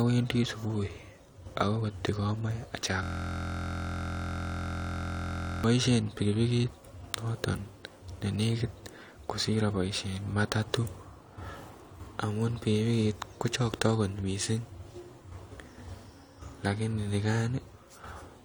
iwendii subuhi ako kotko komoi achakta iboishen pikipikit noton nenekit kosir aboishen matatu amun pikipikit kochokto kot missing lakini nikan Nii